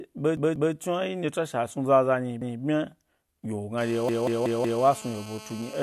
ɓe chnwawyi nɗye tswashe a snu za za nyi ɓmya gye wo gna ɗye was nu tu gni e nyize re ɓe ero rihna bye.